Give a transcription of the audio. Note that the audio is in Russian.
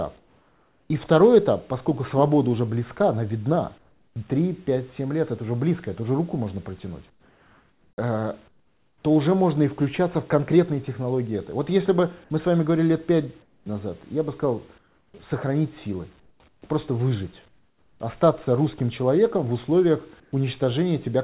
этап. И второй этап, поскольку свобода уже близка, она видна, 3, 5, 7 лет, это уже близко, это уже руку можно протянуть, э, то уже можно и включаться в конкретные технологии этой. Вот если бы мы с вами говорили лет 5 назад, я бы сказал, сохранить силы, просто выжить, остаться русским человеком в условиях уничтожения тебя